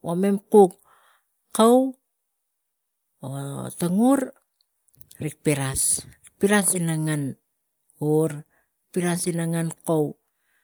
mem kug kau, o tang ur, rik piras, piras ina ngen ur e ina kau